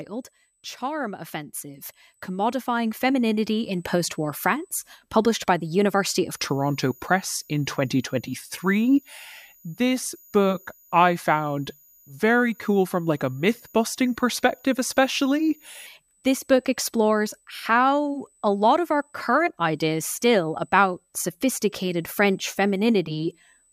titled Charm Offensive Commodifying Femininity in Post War France, published by the University of Toronto Press in 2023. This book I found very cool from like a myth busting perspective especially this book explores how a lot of our current ideas still about sophisticated French femininity